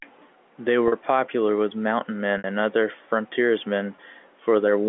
They were popular with mountain men and other frontiersmen for their